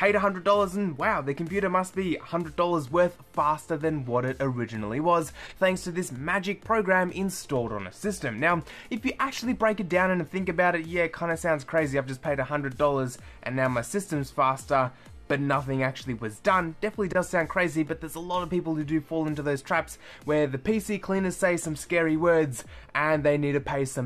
paid a hundred dollars and wow, their computer must be a hundred dollars worth faster than what it originally was, thanks to this magic program installed on a system. Now, if you actually break it down and think about it, yeah, it kinda sounds crazy, I've just paid a hundred dollars and now my system's faster, but nothing actually was done. Definitely does sound crazy, but there's a lot of people who do fall into those traps where the PC cleaners say some scary words and they need to pay some